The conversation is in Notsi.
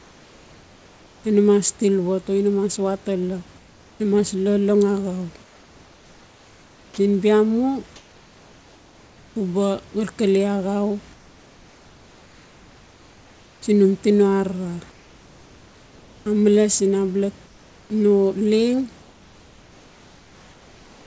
iaa namas til wat o iaa namas watala iaa namas lolong axau. Siin biamu uba xalkale axau sin num tino arara. Amele sin abala no leng